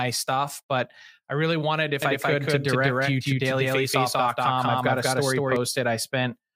stuff, but I really wanted, if I could, to direct you to dailyfaceoff.com. I've got a story posted. I spent